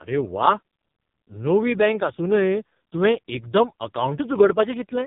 अरे व्वा! नवीं बँक आसुनूय तुवें एकदम अकावंटच उगडपाचे चिंतलें.